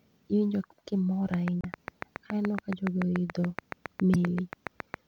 iwinjo ka imor ahinya. Aneno ka jogi oidho meli,